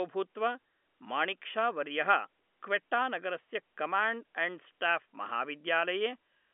भूत्वा, माणिक् शावर्यः क्वेट्टानगरस्य कमाण्ड् अण्ड् स्टाफ् महाविद्यालये